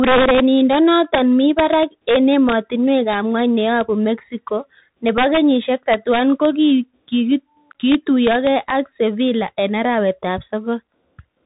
Urerenindonoton mi barak en emotinwek ab ng'wony neyobu Mexico, nebo kenyisiek 31, kogiituiyogee ak Sevilla en arawet ab sogol.